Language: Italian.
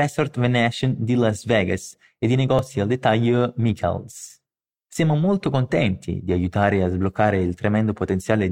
Resort Venetian di Las Vegas e di negozi al dettaglio Michaels. Siamo molto contenti di aiutare a sbloccare il tremendo potenziale